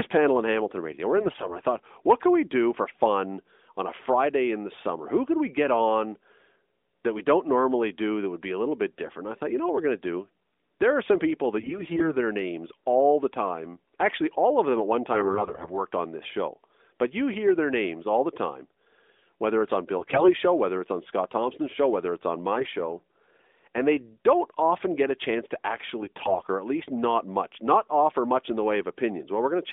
panel in Hamilton Radio. We're in the summer. I thought, what can we do for fun on a Friday in the summer? Who could we get on that we don't normally do that would be a little bit different? I thought, you know what we're going to do? There are some people that you hear their names all the time. Actually, all of them at one time or another have worked on this show, but you hear their names all the time, whether it's on Bill Kelly's show, whether it's on Scott Thompson's show, whether it's on my show and they don't often get a chance to actually talk, or at least not much, not offer much in the way of opinions. Well, we're going to